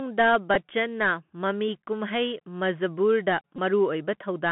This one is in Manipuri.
ꯃꯇꯨꯡꯗ ꯕꯆꯆꯟꯅ ꯃꯃꯤ ꯀꯨꯝꯍꯩ ꯃꯖꯕꯨꯔꯗ ꯃꯔꯨ ꯑꯣꯏꯕ ꯊꯧꯗꯥꯡ